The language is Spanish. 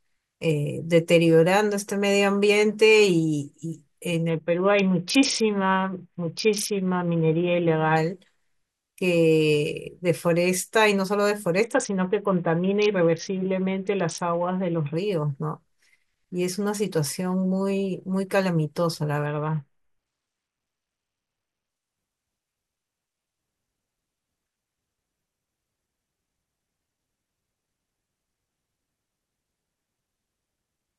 eh, deteriorando este medio ambiente y, y en el Perú hay muchísima, muchísima minería ilegal que deforesta y no solo deforesta, sino que contamina irreversiblemente las aguas de los ríos, ¿no? Y es una situación muy, muy calamitosa, la verdad.